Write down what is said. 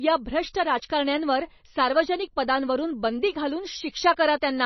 या भ्रष्ट राजकारण्यांवर सार्वजनिक पदांवरून बंदी घालून शिक्षा करा त्यांना.